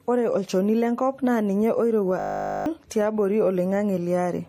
Ore olchoni lenkop naa ninye oirowua tiabori olingange liare.